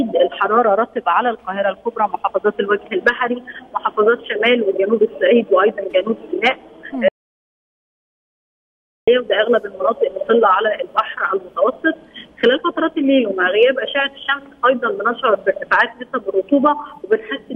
الحراره رطب على القاهره الكبرى محافظات الوجه البحري محافظات شمال وجنوب الصعيد وايضا جنوب سيناء وده اغلب المناطق المطله على الليل ومع غياب اشعه الشمس ايضا بنشعر بارتفاعات نسب الرطوبه وبنحس